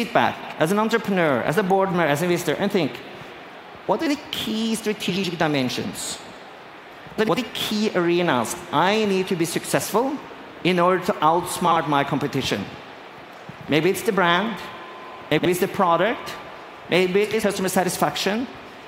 back as an entrepreneur, as a board member, as an investor, and think, what are the key strategic dimensions? What are the key arenas I need to be successful in order to outsmart my competition? Maybe it's the brand, maybe it's the product, maybe it's customer satisfaction,